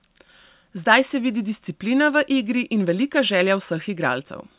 Zdaj se vidi disciplina v igri in velika želja vseh igralcev.